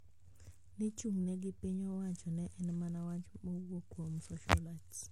Ni ichung`ne gi piny owacho ne en mana wach mowuok kuom socialists